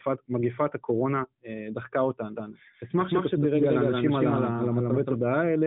שמגפת הקורונה אה, דחקה אותנו. אשמח שתסביר רגע לאנשים על, ה, על המצבי תודעה האלה,